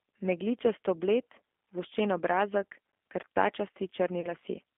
Megličasto bled, voščen obrazek, krtačasti črni lasje.